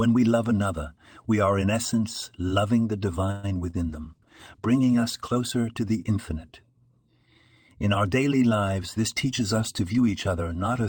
when we love another, we are in essence loving the divine within them, bringing us closer to the infinite, in our daily lives, this teaches us to view each other not as